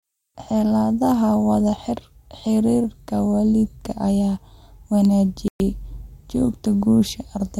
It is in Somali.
Xeeladaha wada xiriirka waalidka ayaa wanaajiya xogta guusha